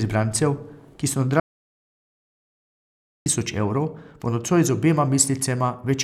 izbrancev, ki so na tisoč evrov, bo nocoj z obema mislecema